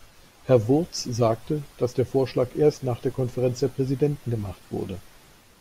Herr Wurtz sagte, dass der Vorschlag erst nach der Konferenz der Präsidenten gemacht wurde.